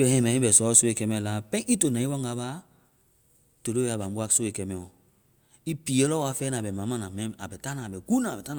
hɛŋmɛ. Ii bɛ sɔ soe kɛmɛ la, pɛŋ ii to na ii waŋa ba, toloe a baŋ bɔa soe kɛmɛ ɔ. Ii piiɛ lɔ wa fɛna a bɛ mamana. Ɛŋ a bɛ guu na a bɛ ta